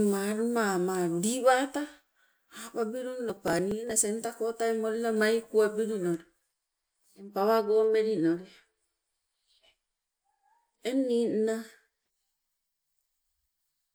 malima amalu lii wata? Apabilu lopa nii centre kotai molila mai ukuwabilinoli, eng pawago melinoli. Eng ningna